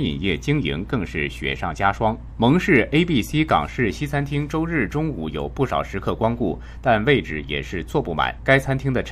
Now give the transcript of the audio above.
饮业经营更是雪上加霜。蒙氏 ABC 港式西餐厅周日中午有不少食客光顾，但位置也是坐不满。该餐厅的陈